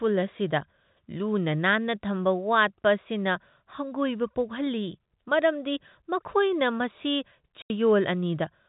pool ꯑꯁꯤꯗ ꯂꯨꯅꯥ ꯅꯥꯟꯅ ꯊꯝꯕ ꯋꯥꯠꯄ ꯑꯁꯤꯅ ꯍꯪꯒꯣꯏꯕ ꯄꯣꯛꯍꯜꯂꯤ ꯃꯔꯝꯗꯤ ꯃꯈꯣꯏꯅ ꯃꯁꯤ ꯆꯌꯣꯜ ꯑꯅꯤꯗ